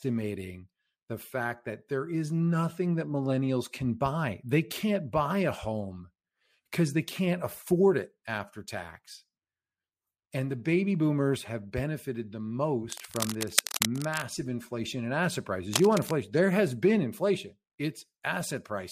the fact that there is nothing that millennials can buy. They can't buy a home because they can't afford it after tax. And the baby boomers have benefited the most from this massive inflation in asset prices. You want inflation? There has been inflation, it's asset price